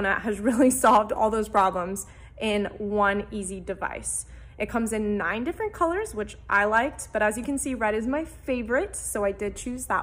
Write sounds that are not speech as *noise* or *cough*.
Donut has *laughs* really solved all those problems in one easy device. It comes in nine different colors, which I liked, but as you can see, red is my favorite, so I did choose that